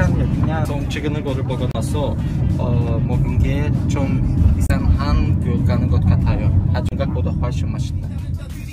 그냥 정 최근에 거를 보고 나서 어, 먹은 게 좀 이상한 교 가는 것 같아요 하지만 생각보다 훨씬 맛있다